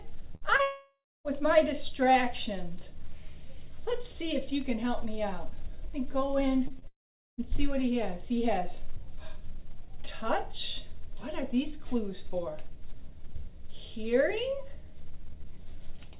I with my distractions. Let's see if you can help me out. And go in see what he has. He has touch. What are these clues for? Hearing?